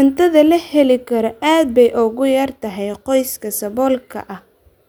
Cuntada la heli karo aad bay ugu yar tahay qoysaska saboolka ah.